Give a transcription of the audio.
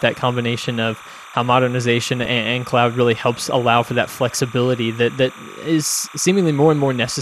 that combination of how modernization and, and cloud really helps allow for that flexibility that, that is seemingly more and more